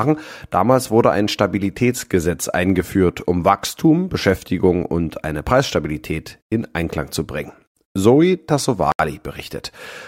Damals wurde ein Stabilitätsgesetz eingeführt, um Wachstum, Beschäftigung und eine Preisstabilität in Einklang zu bringen. Zoe Tassovali berichtet.